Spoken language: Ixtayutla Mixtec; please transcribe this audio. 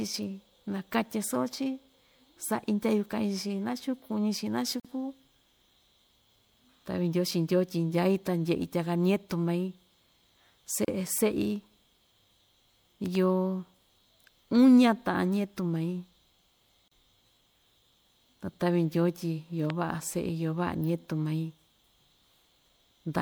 chii‑chi nakatye soo‑chi saꞌi ndyayu kaichi nachu kuñichi, nachu taꞌvi ndyoo chii ndyoo tyi ndyai ta ndyeꞌi tyaka ñetu mai, seꞌe seꞌi yoo uña taꞌan ñetu mai ta taꞌvi ndyoo tyi iyo vaꞌa seꞌi iyo vaꞌa ñetu mai